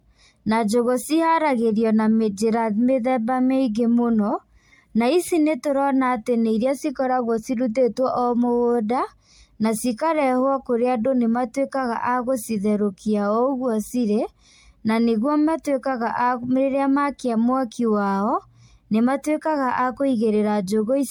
na njũgũ ciharagĩrio na njĩra mĩthemba mĩingĩ mũno, na ici nĩtũrona atĩ nĩ iria cikoragwo cirutĩtwo o mũgũnda, na cikarehwo kũrĩa andũ nĩmatuĩkaga a gũcitherũkia o ũguo cirĩ, na nĩguo matuĩkaga a rĩrĩa makia mwaki wao, nĩmatuĩkaga a kuigĩrĩra njũgũ ici